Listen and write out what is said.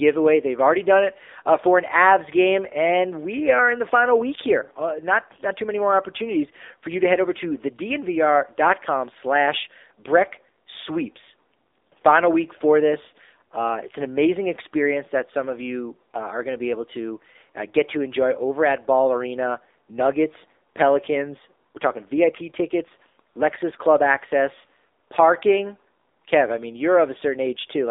giveaway. They've already done it uh, for an Avs game, and we are in the final week here. Uh, not not too many more opportunities for you to head over to thednvr.com slash Breck Sweeps. Final week for this. Uh, it's an amazing experience that some of you uh, are going to be able to uh, get to enjoy over at Ball Arena. Nuggets, Pelicans. We're talking VIP tickets, Lexus Club access, parking. Kev, I mean, you're of a certain age too,